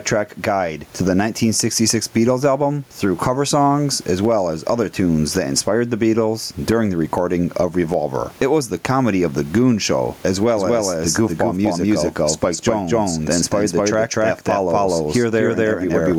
track guide to the 1966 Beatles album through cover songs as well as other tunes that inspired the Beatles during the recording of Revolver. It was the comedy of The Goon Show as well as the goofball music of Spike Jones that inspired the track that follows Here, There, and Everywhere